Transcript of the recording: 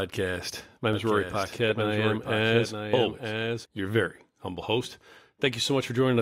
Podcast. My name is Rory Paquette, and I am, as always, your very humble host. Thank you so much for joining